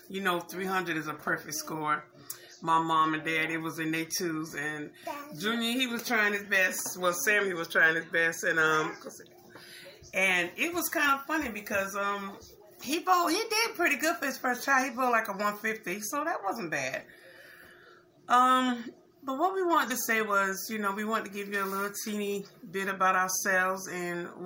you know 300 is a perfect score my mom and dad. It was in their twos, and Junior he was trying his best. Well, Sammy was trying his best, and um, and it was kind of funny because um, he bowled. He did pretty good for his first try. He bowled like a 150, so that wasn't bad. Um, but what we wanted to say was, you know, we wanted to give you a little teeny bit about ourselves and